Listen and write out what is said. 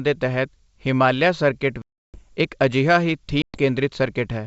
ਦੇ ਤਹਿਤ ਹਿਮਾਲਿਆ ਸਰਕਿਟ ਇੱਕ ਅੀਜਹਾ ਹੀ ਥੀਮ ਕੇਂਦ੍ਰਿਤ ਸਰਕਿਟ ਹੈ।